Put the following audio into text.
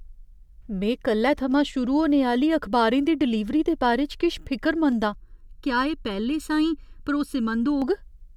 में कल्लै थमां शुरू होने आह्‌ली अखबारें दी डलीवरी दे बारे च किश फिकरमंद आं। क्या एह् पैह्लें साहीं भरोसेमंद होग?